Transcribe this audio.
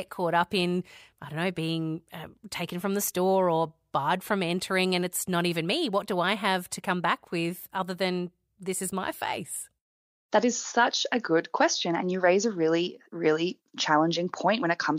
caught up in, I don't know, being um, taken from the store or barred from entering and it's not even me? What do I have to come back with other than this is my face? That is such a good question. And you raise a really, really challenging point when it comes